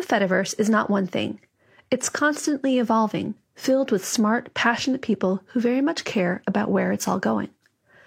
Fediverse is not one thing, it's constantly evolving, filled with smart, passionate people who very much care about where it's all going.